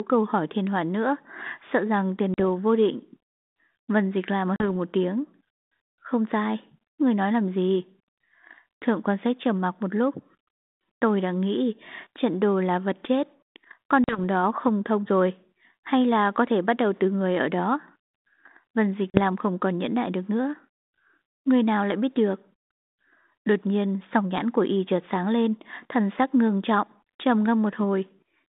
câu hỏi thiên hòa nữa, sợ rằng tiền đồ vô định. Vân Dịch làm hừ một tiếng. Không sai, người nói làm gì? Thượng quan sách trầm mặc một lúc. Tôi đang nghĩ trận đồ là vật chết, con đường đó không thông rồi, hay là có thể bắt đầu từ người ở đó. Vân Dịch làm không còn nhẫn nại được nữa. Người nào lại biết được? Đột nhiên, sòng nhãn của y chợt sáng lên, thần sắc ngưng trọng, trầm ngâm một hồi,